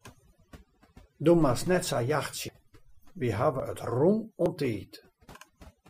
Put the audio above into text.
Do moatst my net sa jachtsje, we hawwe it rûm oan tiid.